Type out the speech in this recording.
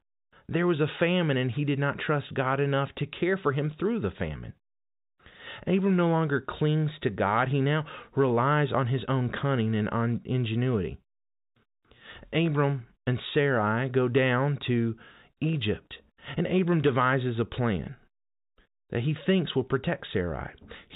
there was a famine and he did not trust God enough to care for him through the famine. Abram no longer clings to God, he now relies on his own cunning and on ingenuity. Abram and Sarai go down to Egypt and Abram devises a plan that he thinks will protect Sarai.